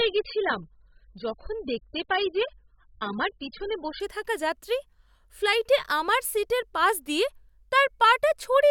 গেছিলাম যখন দেখতে পাই যে আমার পিছনে বসে থাকা যাত্রী ফ্লাইটে আমার সিটের পাশ দিয়ে তার পা টা ছড়িয়ে